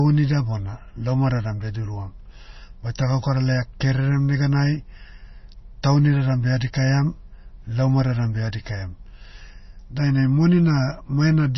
taunida bona, laumada dan beduruam. Baita gaukara laia kererem neganai, taunida dan beha dikaiam, laumada dan beha dikaiam. Dainai moni na, mai ena